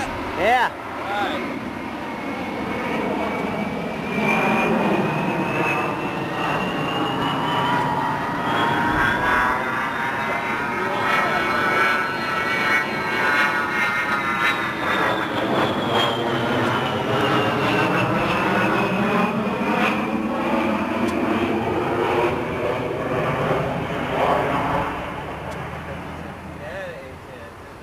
Yeah.